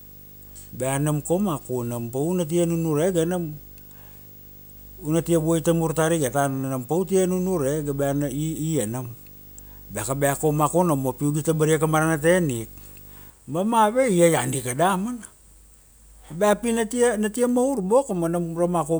bea nam kaum maku nam pa u na tia nunurege nam, u na tia vuai ta mur tar iga tana nam pa u tia nunurege ba ia nam, baka bea kaum maku nomo pi ugi tabar ia ka ma ra ana ta en ik ma mave i iaian ika damana, bea pi na tia, na tia maur boko ma nam ra maku